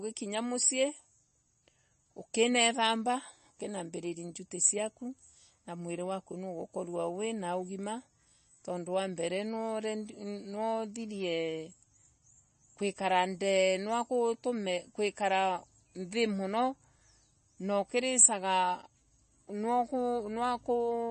ugikinya musiii nario ukinaithamba na ukina ambiriria duty ciaku na mwili waku niogokorwa wina ugima Tundo WA mbele niwauthirie. gwikara ndee nwa gutume gwikara nthii muno na ukirisaga nwa kuuu